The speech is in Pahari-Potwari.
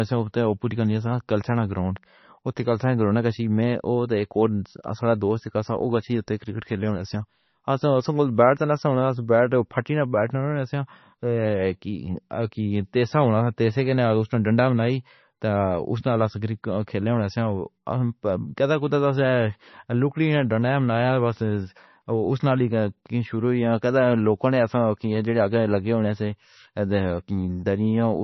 توں پوری کَنیا سنستھا دا گراؤنڈ اُتھے کل سنگرام نے کہا کہ میں تے اک تے دوست دا سا اُگتی ہے۔ ٹیک کرکٹ کھیڈے ہون ایسا بیٹ توں نہ ہووݨ یا پھٹی نہ بیٹݨ توں۔ ایہ کی کی ایسا ہووݨ، ایسے کرنا ڈنڈا مِلائی تاں اس وچ کھیڈݨ ہو کیا کردا تھا لُکڑی۔ ڈنڈا بݨایا بس اس نالی دی شروعیہ دے لوکاں نے دی اگے لگے ہووݨ توں دریا